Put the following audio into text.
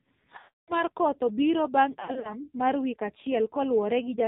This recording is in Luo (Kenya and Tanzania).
mar koth obiro bang` alarm mar wik achiel koluore gi